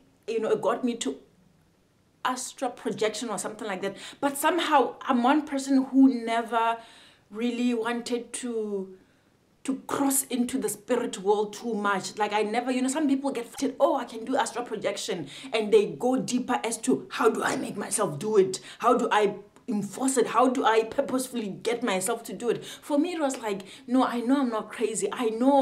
you know, it got me to astral projection or something like that. But somehow I'm one person who never really wanted to to cross into the spirit world too much. Like I never, you know, some people get fascinated, oh, I can do astral projection. And they go deeper as to how do I make myself do it? How do I enforce it? How do I purposefully get myself to do it? For me, it was like, no, I know I'm not crazy. I know,